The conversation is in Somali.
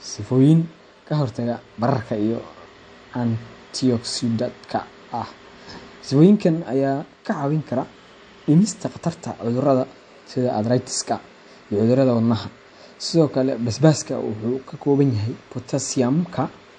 sifooyin ka hortagga bararka iyo antioxidantka ah. Sifooyinkan ayaa ka caawin kara dhimista khatarta cudurrada sida arthritiska iyo cudurrada wadnaha. Sidoo kale, basbaaska wuxuu ka kooban yahay potassium,